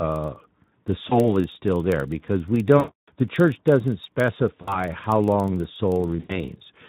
uh, the soul is still there because we don't the church doesn't specify how long the soul remains